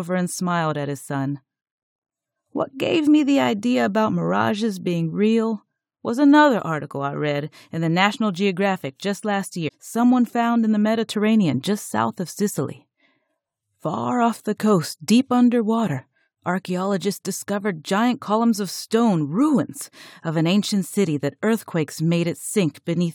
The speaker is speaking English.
and smiled at his son. What gave me the idea about mirages being real was another article I read in the National Geographic just last year. someone found in the Mediterranean just south of Sicily. Far off the coast, deep underwater, archaeologists discovered giant columns of stone, ruins of an ancient city that earthquakes made it sink beneath